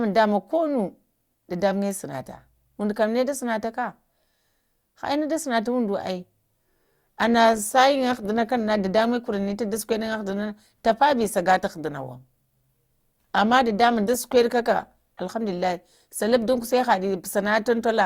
da ma ko nuwo dadamuŋya sagata ondu kam na da sanatakə, ha ina da sanato onduwo ai ana sayin ahdana kana dadamuŋme koranita da sukudiyin dahaghdana aɓ, tapabə sagata dahdanawo, amma dadamuŋ ma da sukuɗa kaka alhamdulillahi sa lub dun kusha haɗayo pusana tuntola